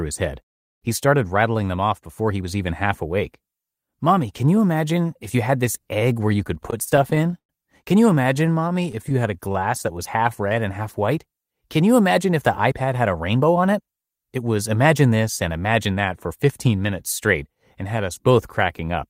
his head. He started rattling them off before he was even half awake. Mommy, can you imagine if you had this egg where you could put stuff in? Can you imagine, Mommy, if you had a glass that was half red and half white? Can you imagine if the iPad had a rainbow on it? It was imagine this and imagine that for 15 minutes straight and had us both cracking up.